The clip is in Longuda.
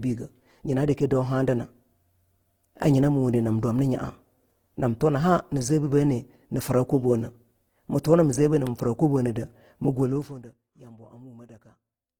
bigeh anyina mi wundi nam dwamni nya a na tuna ha nize bibeni ni fira kobone mi tuna mi zebibeni mifra kobo nide mii gwalwo fude yambo ham wume daka